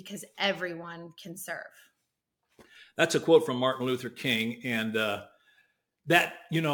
because everyone can serve. That's a quote from Martin Luther King. And uh, that, you